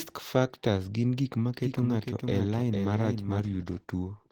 Risk factors' gin gik ma keto ng'ato e lai marach mar yudo tuo.